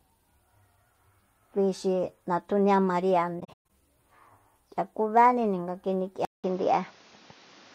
kuixi natjunia mariande k'ia kubéni nga kinik'ién kjindi'e